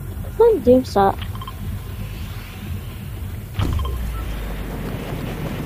I'm doing that.